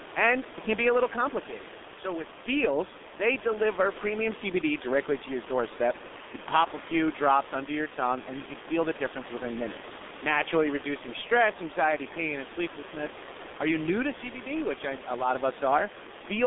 And it can be a little complicated. So with Feals, they deliver premium CBD directly to your doorstep. You pop a few drops under your tongue and you can feel the difference within minutes, naturally reducing stress, anxiety, pain, and sleeplessness. Are you new to CBD, which I, a lot of us are? Feals